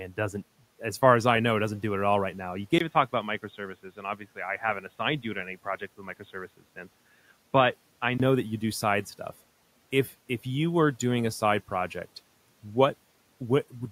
and doesn't, as far as I know, doesn't do it at all right now. You gave a talk about microservices, and obviously I haven't assigned you to any projects with microservices since. But I know that you do side stuff. If if you were doing a side project, what what